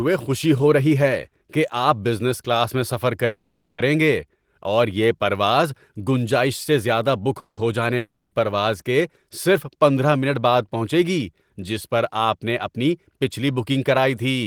ہوئے خوشی ہو رہی ہے کہ آپ بزنس کلاس میں سفر کریں گے اور یہ پرواز گنجائش سے زیادہ بک ہو جانے پرواز کے صرف پندرہ منٹ بعد پہنچے گی جس پر آپ نے اپنی پچھلی بکنگ کرائی تھی۔